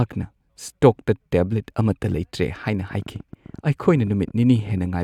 ꯁ꯭ꯇꯣꯛꯇ tablet ꯑꯃꯠꯇ ꯂꯩꯇ꯭ꯔꯦ ꯍꯥꯏꯅ ꯍꯥꯏꯈꯤ꯫ ꯑꯩꯈꯣꯏꯅ ꯅꯨꯃꯤꯠ ꯅꯤꯅꯤ ꯍꯦꯟꯅ ꯉꯥꯏꯕ